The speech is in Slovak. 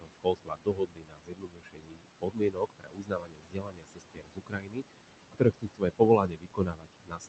školstva dohodli na zjednodušení podmienok pre uznávanie vzdelania sestier z Ukrajiny, ktoré chcú svoje povolanie vykonávať na Slovensku.